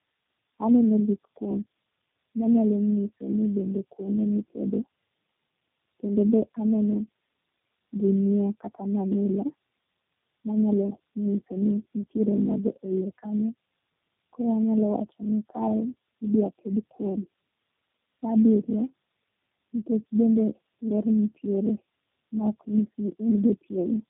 Aneno oludh kuon, manyalo nyiso ni bende kuon emi tedo, kendo be aneno gunia kata manila, manyalo nyiso ni nitiere mogo e iye kanyo. Koro anyalo wacho ni kae idwa ted kuon saa abiriyo nikech bende ler nitiere ma ok nyis ni en gotieno